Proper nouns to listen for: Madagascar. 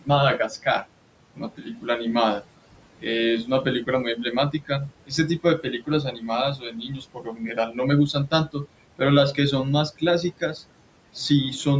Madagascar, una película animada. Eh, es una película muy emblemática. Ese tipo de películas animadas o de niños por lo general no me gustan tanto, pero las que son más clásicas sí son